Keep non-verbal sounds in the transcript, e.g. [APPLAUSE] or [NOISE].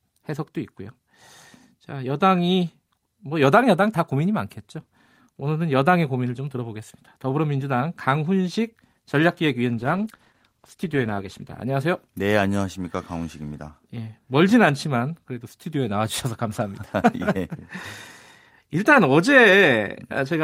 해석도 있고요. 자 여당이 뭐 여당 여당다 고민이 많겠죠. 오늘은 여당의 고민을 좀 들어보겠습니다. 더불어민주당 강훈식 전략기획위원장 스튜디오에 나와 계십니다. 안녕하세요. 네, 안녕하십니까 강훈식입니다. 예, 멀진 않지만 그래도 스튜디오에 나와주셔서 감사합니다. [LAUGHS] 아, 예. [LAUGHS] 일단 어제 제가